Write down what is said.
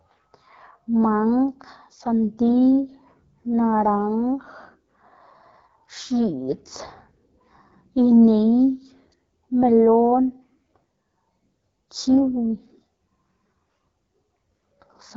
mang, sandiy, naranj, x̱iꞌts, iniy, melon, kiwi,